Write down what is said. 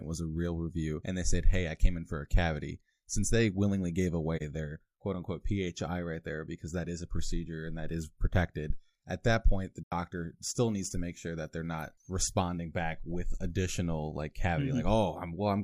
it was a real review and they said, hey, I came in for a cavity, since they willingly gave away their quote unquote PHI right there because that is a procedure and that is protected. At that point, the doctor still needs to make sure that they're not responding back with additional like cavity, mm-hmm. like, oh, I'm well, I'm